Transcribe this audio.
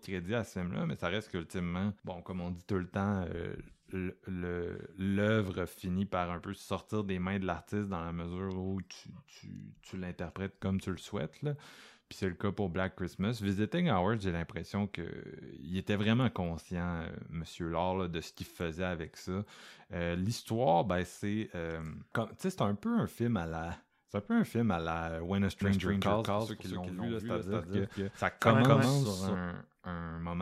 crédit à ce film-là, mais ça reste qu'ultimement, bon, comme on dit tout le temps, euh, l'œuvre finit par un peu sortir des mains de l'artiste dans la mesure où tu, tu, tu l'interprètes comme tu le souhaites. Là. Puis c'est le cas pour Black Christmas. Visiting Hours, j'ai l'impression que il était vraiment conscient, euh, Monsieur Lord, de ce qu'il faisait avec ça. Euh, l'histoire, ben c'est, euh, c'est un peu un film à la, c'est un peu un film à la When a Stranger Calls pour ceux qui l'ont vu, c'est-à-dire que ça commence sur un, moment